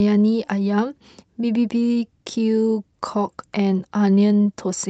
Briyani Ayam B B Q Cockle and Onion Thosai